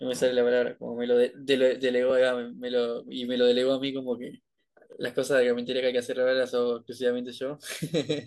no me sale la palabra, como me lo de- dele- delegó, acá, me, me lo, y me lo delegó a mí como que las cosas de carpintería que hay que hacer ahora las hago exclusivamente yo.